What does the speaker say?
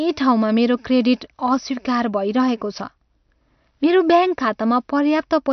ठाउँमा मेरो क्रेडिट अस्वीकार भइरहेको छ। मेरो ब्याङ्क खातामा पर्याप्त